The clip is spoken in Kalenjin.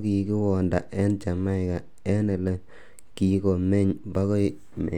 kikiwonda en Jamaica, en ele kikomeny bokoi